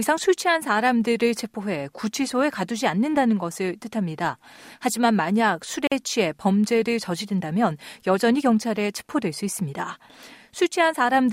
이상 술 취한 사람들을 체포해 구치소에 가두지 않는다는 것을 뜻합니다. 하지만 만약 술에 취해 범죄를 저지른다면 여전히 경찰에 체포될 수 있습니다. 술 취한 사람들은